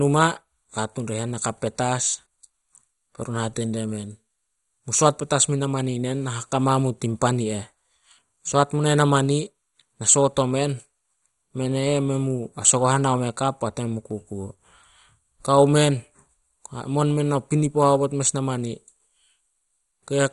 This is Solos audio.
numa, katuun ri hen hakap petas. Be run hate die men, mu soat petas mui na mani nen, na haka mamu tin pan i eh. Soat mu nai na mani, na soot omen, mene eh, men mu hasagohan haome hakap poat emen mu kukuo. Kao men, mon muo pinipo haobot mes na mani. Ok,